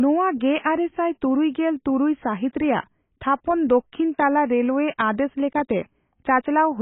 ᱱᱚᱣᱟ ᱜᱮᱨᱟᱨᱮᱥᱟᱭ ᱛᱩᱨᱩᱭ ᱜᱮᱞ ᱛᱩᱨᱩᱭ ᱥᱟᱹᱦᱤᱛ ᱨᱮᱭᱟᱜ ᱛᱷᱟᱯᱚᱱ ᱫᱚᱠᱷᱤᱱ ᱛᱟᱞᱟ ᱨᱮᱞᱣᱮ ᱟᱫᱮᱥ ᱞᱮᱠᱟᱛᱮ ᱪᱟᱼᱪᱟᱞᱟᱣ